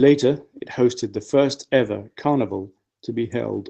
later, it hosted the first-ever carnival to be held